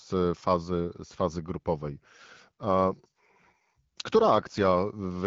z fazy, z fazy grupowej. Która akcja w